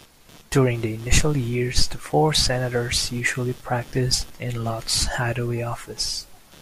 During the initial years, the four Senators usually practiced in Lott's hideaway office.